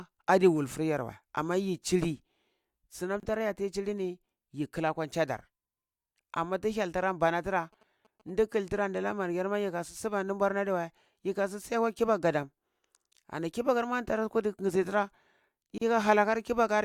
adi wulfur yar wei amma yi chili sunan tara iya yi chilini yi kla kwa cha dar amma ti hyel tira mbanatira ndi kil tira di la marghi ma yikasu siba numbwarna adiwei yikasu siyawai kibaku gadam ani kibakur ma tara kudu ngizi tira